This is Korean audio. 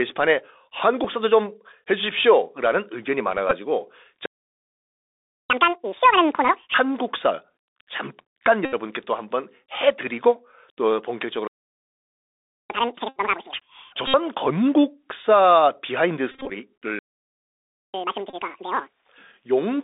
게시판에 한국사도 좀 해주십시오. 라는 의견이 많아가지고 잠깐 이 쉬어가는 코너로 한국사 잠깐 여러분께 또 한번 해드리고 또 본격적으로 다른 세계사로 넘어가 보겠습니다. 조선 건국사 비하인드 스토리를 말씀드릴 건데요. 용비